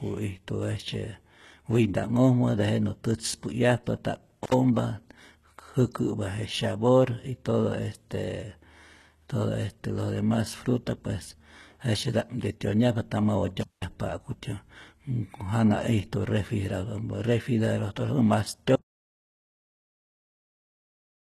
ijtu jejtzye winta'nhojmä, tejenä tätzpäyajpa, nta'p ompa, jäkä'pa je syabor, y todo este todo este lo de mas fruta pues jejtzyeta'mti tyonyajpa, nta mau tyonyajpa ja'kutyä nko jana ijtu refrigeradormä, refrigeradortojmä mas tyonpa